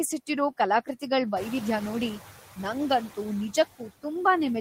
ಸಂಗ್ರಹಿಸಿಟ್ಟಿರೋ ಕಲಾಕೃತಿಗಳ್ ವೈವಿಧ್ಯ ನೋಡಿ ನಂಗಂತೂ ನಿಜಕ್ಕೂ ತುಂಬಾನೇ